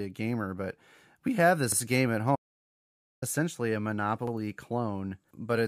a gamer, but we have this game at home essentially a monopoly clone but